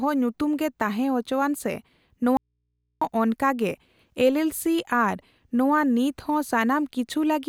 ᱧᱩᱛᱩᱢ ᱜᱮ ᱛᱟᱦᱮᱸ ᱦᱚᱪᱚᱭᱟᱱ ᱥᱮ ᱱᱚᱣᱟ ᱚᱱᱠᱟᱜᱮ ᱮᱞᱹᱮᱞᱹᱥᱤ ᱟᱨ ᱱᱚᱣᱟ ᱱᱤᱛᱦᱚᱸ ᱥᱟᱱᱟᱢ ᱠᱤᱪᱷᱩ ᱞᱟᱹᱜᱤᱫ